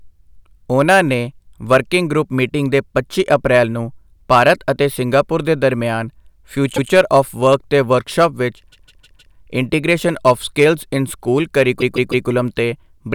ਉਨ੍ਹਾਂ ਨੇ working group meeting ਦੇ ਪੱਚੀ ਅਪ੍ਰੈਲ ਨੂੰ ਭਾਰਤ ਅਤੇ ਸਿੰਗਾਪੁਰ ਦੇ ਦਰਮਿਆਨ ਫਿਊਚਰ ਆਵ੍ ਵਰਕ ਤੇ ਵਰਕਸ਼ਾਪ ਵਿੱਚ integration of skills in school curriculum ਤੇ